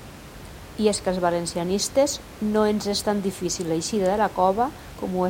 I és que als valencianistes no ens és tan difícil l'eixida de la cova com ho